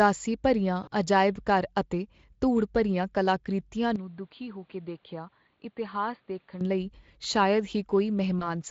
ਉਦਾਸੀ ਭਰਿਆ ਅਜਾਇਬ ਘਰ ਅਤੇ ਧੂੜ ਭਰੀਆਂ ਕਲਾਕ੍ਰਿਤੀਆਂ ਨੂੰ ਦੁੱਖੀ ਹੋ ਕੇ ਦੇਖਿਆ ਇਤਿਹਾਸ ਦੇਖਣ ਲਈ ਸ਼ਾਇਦ ਹੀ ਕੋਈ ਮਹਿਮਾਨ